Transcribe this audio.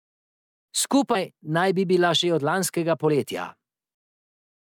Skupaj naj bi bila že od lanskega poletja.